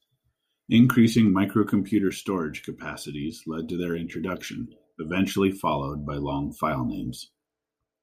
Increasing microcomputer storage capacities led to their introduction, eventually followed by long filenames.